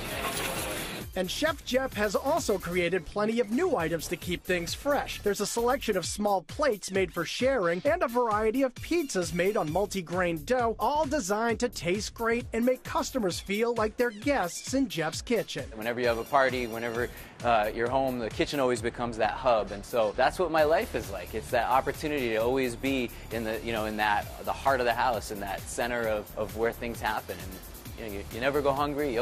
And Chef Jeff has also created plenty of new items to keep things fresh. There's a selection of small plates made for sharing and a variety of pizzas made on multi-grain dough, all designed to taste great and make customers feel like they're guests in Jeff's kitchen. Whenever you have a party, whenever uh, you're home, the kitchen always becomes that hub. And so that's what my life is like. It's that opportunity to always be in the, you know, in that, the heart of the house, in that center of, of where things happen. And, you, know, you, you, never go hungry, you